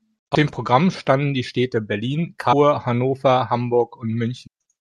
dem Programm standen die Städte Berlin, Karlsruhe, Hannover, Hamburg und München.